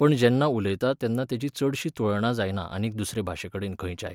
पूण जेन्ना उलयता तेन्ना तेची चडशी तुळा जायना आनीक दुसरे भाशेकडेन खंयच्याय.